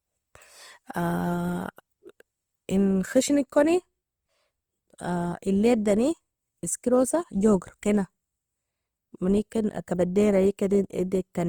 in khshinikoni elidani iskerosa jogro kena mani ken kabaderiai ken idikani,